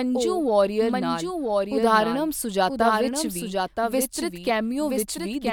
ਉਹ ਮੰਜੂ ਵਾਰੀਅਰ ਨਾਲ ਉਦਹਾਰਨਮ ਸੁਜਾਤਾ ਵਿੱਚ ਇੱਕ ਵਿਸਤ੍ਰਿਤ